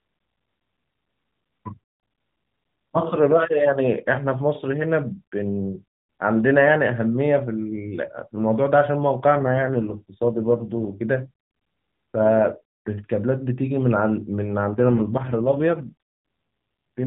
مصر بقى يعني احنا في مصر هنا بن... عندنا يعني أهمية في ال- في الموضوع ده عشان موقعنا يعني الاقتصادي برضو وكده فالكابلات بتيجي من عن... من عندنا من البحر الأبيض